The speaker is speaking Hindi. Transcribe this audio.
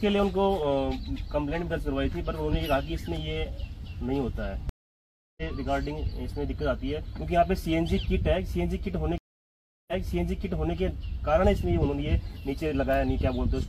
लिए उनको कंप्लेंट दर्ज करवाई थी पर उन्होंने कहा कि इसमें ये नहीं होता है रिगार्डिंग इसमें दिक्कत आती है क्योंकि यहाँ पे सीएनजी किट है सीएनजी किट होने के कारण इसमें उन्होंने ये नीचे लगाया नहीं क्या बोलते